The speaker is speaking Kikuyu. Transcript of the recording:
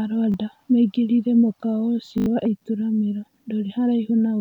Rwanda maingĩrire mũkawa ũcio wa ituramĩro ndũrĩ haraihu na